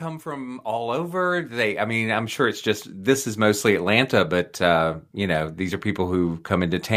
come from all over? Do they, I mean, I'm sure it's just this is mostly Atlanta, but uh, you know, these are people who come into